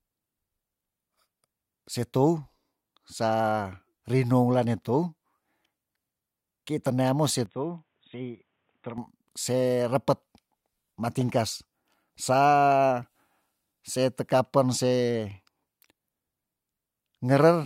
se tou sa rinou lane tou kite nea mo se tou sei term se repet matingkas sa se tekapen se ngerer